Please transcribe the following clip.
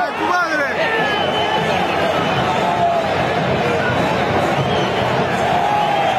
tu madre!